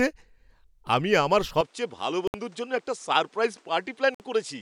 আমি আমার সবচেয়ে ভালো বন্ধুর জন্য একটা সারপ্রাইজ পার্টি প্ল্যান করছি।